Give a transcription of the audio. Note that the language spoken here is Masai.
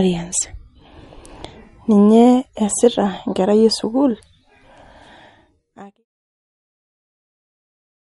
variance ninye eesita enkerai esukul ,aa inger ake ele table